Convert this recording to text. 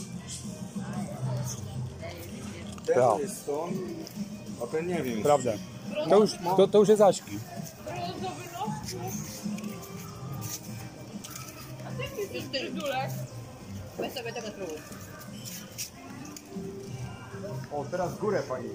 Ten jest stąd, a ten nie wiem. Prawda. To już, to, to już jest Aśki. Brązowy nos. A ty jesteś pierdulek. Weź sobie tego spróbuj. O, teraz górę pani